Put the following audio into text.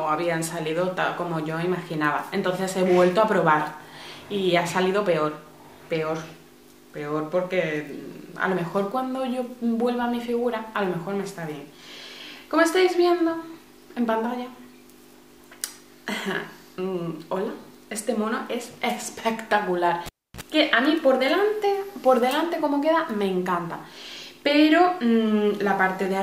habían salido tal como yo imaginaba. Entonces he vuelto a probar y ha salido peor, peor. Peor porque a lo mejor cuando yo vuelva a mi figura, a lo mejor me está bien. Como estáis viendo en pantalla, mm, hola, este mono es espectacular. Que a mí por delante, por delante como queda, me encanta pero mm, la parte de